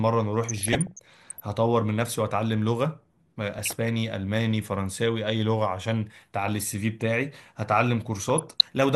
هتمرن واروح الجيم هطور من نفسي واتعلم لغه آه، اسباني الماني فرنساوي اي لغه عشان تعلي السي في بتاعي هتعلم كورسات لو